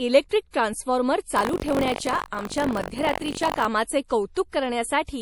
electric transformer चालू ठेवण्याच्या आमच्या मध्यरात्रीच्या कामाचे कौतुक करण्यासाठी